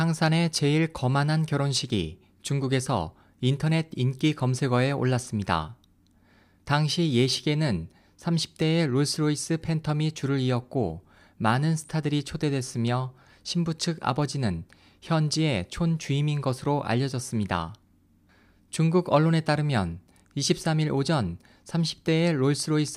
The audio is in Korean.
탕산의 제일 거만한 결혼식이 중국에서 인터넷 인기 검색어에 올랐습니다. 당시 예식에는 30대의 롤스로이스 팬텀이 줄을 이었고 많은 스타들이 초대됐으며 신부 측 아버지는 현지의 촌 주임인 것으로 알려졌습니다. 중국 언론에 따르면 23일 오전 30대의 롤스로이스